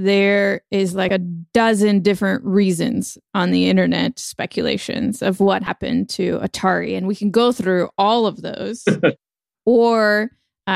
there is like a dozen different reasons on the internet speculations of what happened to Atari. And we can go through all of those. or uh,